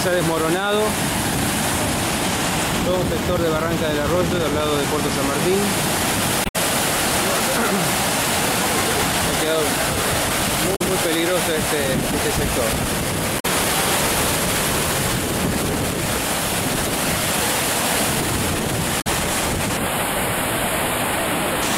se ha desmoronado todo un sector de Barranca del Arroyo, del lado de Puerto San Martín. Ha quedado muy muy peligroso este, este sector.